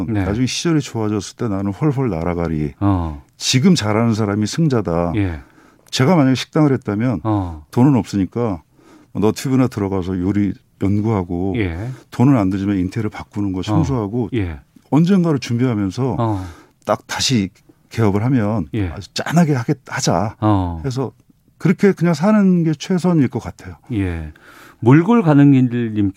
네. 나중에 시절이 좋아졌을 때 나는 훨훨 날아가리. 어. 지금 잘하는 사람이 승자다. 예. 제가 만약에 식당을 했다면 어. 돈은 없으니까 뭐 너튜브나 들어가서 요리 연구하고 예. 돈은 안 들지만 인테리어 바꾸는 거 어. 청소하고 어. 예. 언젠가를 준비하면서 어. 딱 다시 개업을 하면 예. 아주 짠하게 하게 하자 어. 해서 그렇게 그냥 사는 게 최선일 것 같아요. 예. 몰골 가는 길님께서